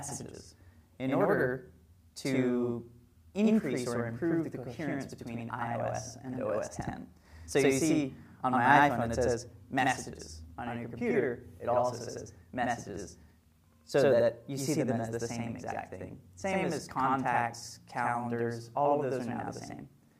messages in order to increase or improve the coherence between iOS and OS 10. So you see on my iPhone it says messages. On your computer it also says messages so that you see them as the same exact thing. Same as contacts, calendars, all of those are now the same.